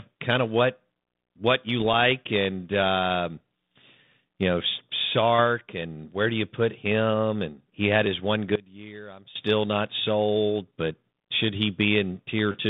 kind of what what you like and um, you know Sark and where do you put him? And he had his one good year. I'm still not sold, but should he be in tier